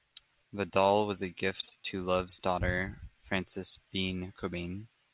The doll was a gift to Love's daughter Frances Bean Cobain.